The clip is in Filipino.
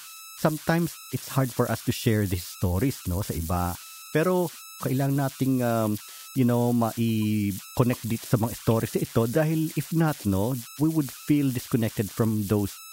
sometimes it's hard for us to share these stories, no, sa iba. Pero kailangan nating um, you know, mai-connect dito sa mga stories ito dahil if not, no, we would feel disconnected from those